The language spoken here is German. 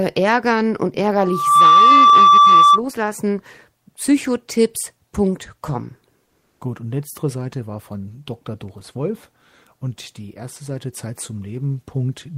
Ärgern und ärgerlich sein und wie kann ich es loslassen. Psychotipps.com. Gut, und letztere Seite war von Dr. Doris Wolf und die erste Seite zeitzumleben.de